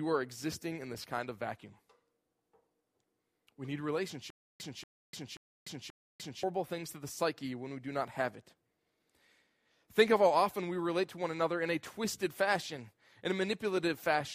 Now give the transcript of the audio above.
are existing in this kind of vacuum. We need relationship. horrible things to the psyche when we do not have it. Think of how often we relate to one another in a twisted fashion, in a manipulative fashion.